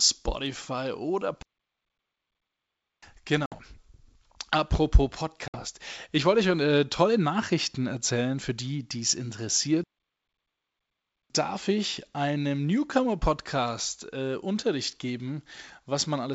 Spotify oder Genau. Apropos Podcast. Ich wollte euch äh, tolle Nachrichten erzählen für die, die es interessiert. darf ich einem Newcomer-Podcast äh, Unterricht geben, was man alles